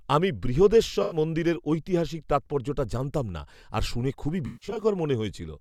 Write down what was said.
আমি বৃহদেশ্বর মন্দিরের ঐতিহাসিক তাৎপর্যটা জানতাম না আর শুনে খুবই বিস্ময়কর মনে হয়েছিল।